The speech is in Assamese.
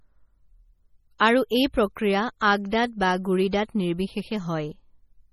আৰু এই প্ৰক্ৰিয়া আগদাঁত বা গুড়িদাঁত নিৰ্বিশেষে হয়